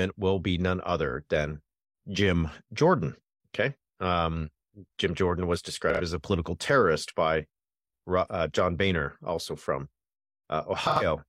will be none other than Jim Jordan. Okay. Um, Jim Jordan was described as a political terrorist by uh, John Boehner, also from uh, Ohio.